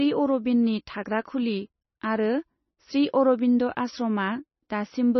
अरबिन्दनि थाग्रा खुलि आरो श्री अरबिन्द आश्रमआ दासिमबो